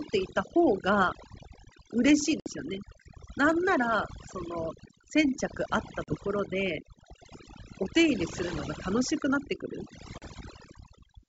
っていた方が嬉しいですよね。なんならその先着あったところでお手入れするのが楽しくなってくる。